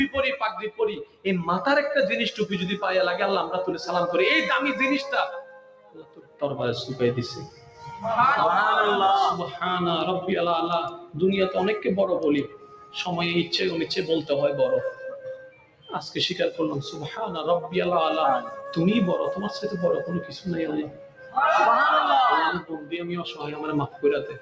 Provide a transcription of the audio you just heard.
পরি পাগড়ি পরি এই মাতার একটা জিনিস টুপি যদি পাইয়া লাগে আল্লাহ আমরা তুলে সালাম করি এই দামি জিনিসটা আল্লাহ তোর তরবারে শুকাই দিছে দুনিয়াতে অনেককে বড় বলি সময়ে ইচ্ছে অনিচ্ছে বলতে হয় বড় আজকে স্বীকার করলাম রব্বি আল্লাহ আল্লাহ তুমি বড় তোমার সাথে বড় কোনো কিছু নাই আল্লাহ বন্দি আমি অসহায় আমার মাফ করাতে